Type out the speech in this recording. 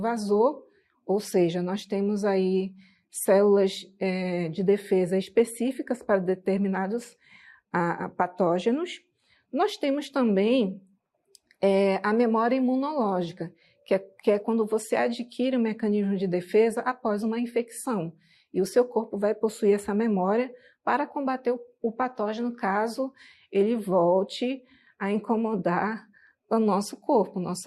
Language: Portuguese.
invasor, ou seja, nós temos aí células é, de defesa específicas para determinados a, a patógenos. Nós temos também é, a memória imunológica, que é, que é quando você adquire um mecanismo de defesa após uma infecção. E o seu corpo vai possuir essa memória para combater o, o patógeno caso ele volte a incomodar o nosso corpo, o nosso